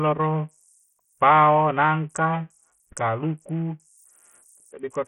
kelero pao nangka kaluku te dikua